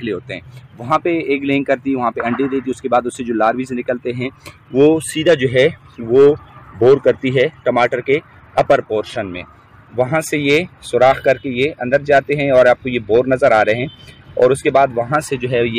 होते हैं वहाँ पे एक लेंग करती है वहाँ पे अंडे देती उसके बाद उससे जो लारवी से निकलते हैं वो सीधा जो है वो बोर करती है टमाटर के अपर पोर्शन में वहाँ से ये सुराख करके ये अंदर जाते हैं और आपको ये बोर नज़र आ रहे हैं और उसके बाद वहाँ से जो है ये